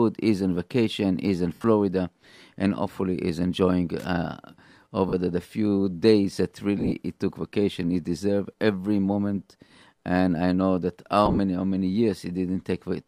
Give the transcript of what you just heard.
He's on vacation, he's in Florida, and hopefully he's enjoying uh, over the, the few days that really he took vacation. He deserved every moment. And I know that how many, how many years he didn't take